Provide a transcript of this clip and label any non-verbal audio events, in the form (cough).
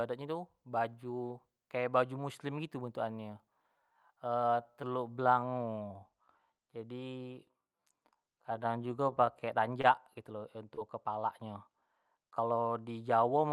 adat nyo tu kek baju muslim gitu bentuk an nyo, (hesitation) teluk belango, jadi kadang jugo pake tanjak gitu lo untuk kepalak nyo, kalo di jawo